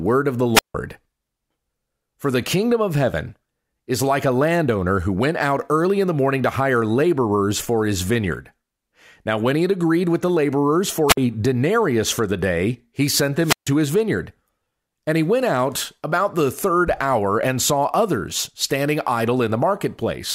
word of the Lord. For the kingdom of heaven is like a landowner who went out early in the morning to hire laborers for his vineyard. Now, when he had agreed with the laborers for a denarius for the day, he sent them into his vineyard. And he went out about the third hour and saw others standing idle in the marketplace.